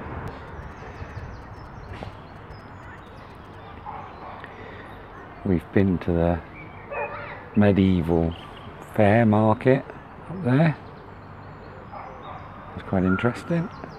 We've been to the medieval fair market up there. It's quite interesting.